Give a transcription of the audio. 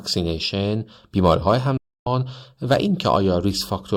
وکسینیشن، بیمارهای همزمان و اینکه آیا ریس فاکتورهای